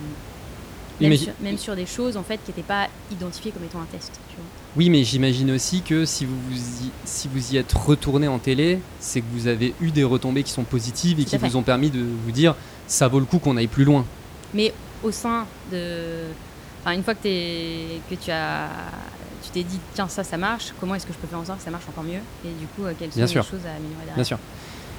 même, sur, des choses en fait qui n'étaient pas identifiées comme étant un test, tu vois. Oui, mais j'imagine aussi que si vous, vous y, si vous y êtes retourné en télé, c'est que vous avez eu des retombées qui sont positives et qui vous ont permis de vous dire ça vaut le coup qu'on aille plus loin. Mais au sein de, enfin une fois que, es... que tu as, tu t'es dit tiens ça ça marche, comment est-ce que je peux faire en sorte que ça marche encore mieux et du coup euh, quelles sont les choses à améliorer derrière. Bien sûr.